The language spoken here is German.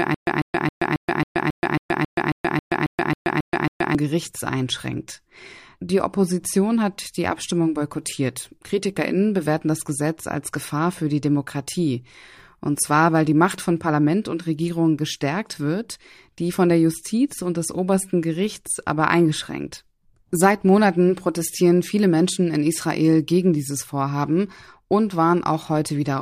Gerichts einschränkt. Die Opposition hat die Abstimmung boykottiert. Kritikerinnen bewerten das Gesetz als Gefahr für die Demokratie. Und zwar, weil die Macht von Parlament und Regierung gestärkt wird, die von der Justiz und des obersten Gerichts aber eingeschränkt. Seit Monaten protestieren viele Menschen in Israel gegen dieses Vorhaben und waren auch heute wieder